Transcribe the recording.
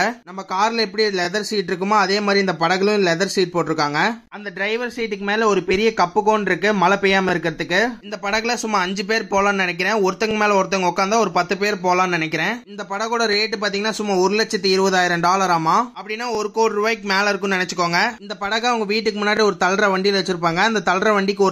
நம்ம காரில் எப்படி லெதர் சீட் இருக்குமோ அதே மாதிரி இந்த படகுலும் லெதர் சீட் போட்டிருக்காங்க அந்த டிரைவர் சீட்டுக்கு மேலே ஒரு பெரிய கப்பு கோன் இருக்கு மழை பெய்யாமல் இருக்கிறதுக்கு இந்த படகுல சும்மா அஞ்சு பேர் போகலான்னு நினைக்கிறேன் ஒருத்தங்க மேலே ஒருத்தங்க உட்காந்தா ஒரு பத்து பேர் போகலான்னு நினைக்கிறேன் இந்த படகோட ரேட்டு பார்த்தீங்கன்னா சும்மா ஒரு லட்சத்து இருபதாயிரம் ஆமா அப்படின்னா ஒரு கோடி ரூபாய்க்கு மேலே இருக்கும்னு நினச்சிக்கோங்க இந்த படகை அவங்க வீட்டுக்கு முன்னாடி ஒரு தள்ளுற வண்டியில் வச்சிருப்பாங்க அந்த தள்ளுற வண்டிக்கு